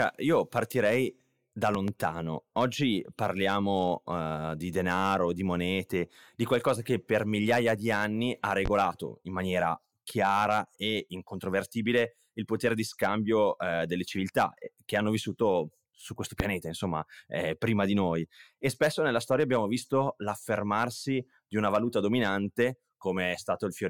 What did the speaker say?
io partirei da lontano. Oggi parliamo uh, di denaro, di monete, di qualcosa che per migliaia di anni ha regolato in maniera chiara e incontrovertibile il potere di scambio uh, delle civiltà eh, che hanno vissuto su questo pianeta, insomma, eh, prima di noi. E spesso nella storia abbiamo visto l'affermarsi di una valuta dominante come è stato il fiorino